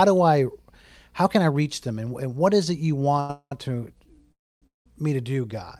do I, how can I reach them, and, and what is it you want to me to do, God?